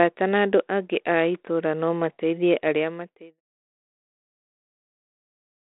arata na andũ angĩ a ĩtũũra no mateithie arĩa mateithagia arwaru a mũrimũ wa kĩriganĩro.